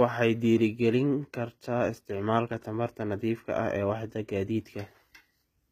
Waxay dhiirigelin kartaa isticmaalka tamarta nadiifka ah ee waaxda gaadiidka.